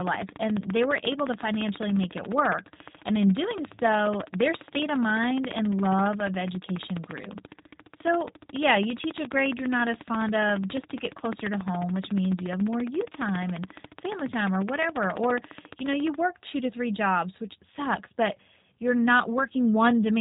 life and they were able to financially make it work. And in doing so, their state of mind and love of education grew. So yeah, you teach a grade you're not as fond of just to get closer to home, which means you have more you time and family time or whatever. Or, you know, you work two to three jobs, which sucks, but you're not working one